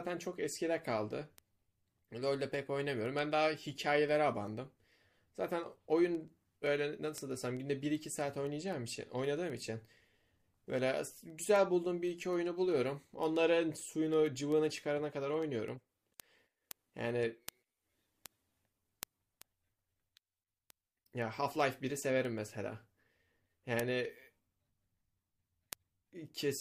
zaten çok eskide kaldı. LoL'de pek oynamıyorum. Ben daha hikayelere abandım. Zaten oyun böyle nasıl desem günde bir iki saat oynayacağım için, oynadığım için böyle güzel bulduğum bir iki oyunu buluyorum. Onların suyunu, cıvığını çıkarana kadar oynuyorum. Yani ya Half-Life biri severim mesela. Yani